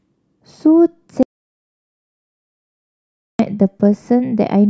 Hsu Tse met this person that I